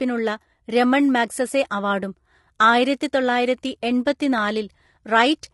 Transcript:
Raman Magsaysay അവാർഡും ആയിരത്തിതൊള്ളായിരത്തിഎണ്‍പത്തിനാലില്‍ right